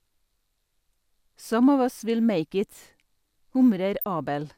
- «Some of us will make it», humrer Abel.